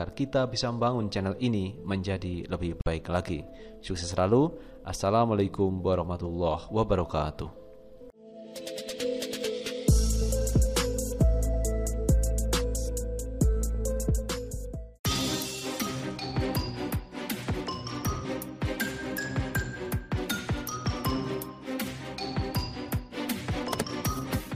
kita bisa membangun channel ini menjadi lebih baik lagi. Sukses selalu. Assalamualaikum warahmatullahi wabarakatuh.